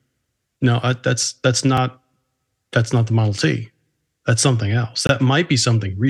No, uh, that's that's not that's not the Model T. That's something else. That might be something